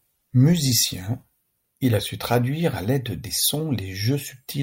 Musicien, il a su traduire à l'aide des sons les jeux subtils